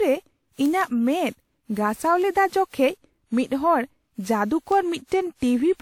ᱨᱮ ᱤᱧᱟᱹᱜ ᱢᱮᱸᱫ ᱜᱟᱥᱟᱣ ᱞᱮᱫᱟ ᱡᱚᱠᱷᱮᱡ ᱢᱤᱫᱦᱚᱲ ᱡᱟᱹᱫᱩ ᱠᱚᱨ ᱢᱤᱫᱴᱟᱝ ᱴᱤᱵᱷᱤ